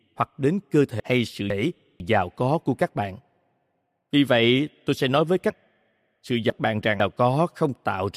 hoặc đến cơ thể hay sự giàu có của các bạn vì vậy tôi sẽ nói với các bạn rằng sự giàu có không tạo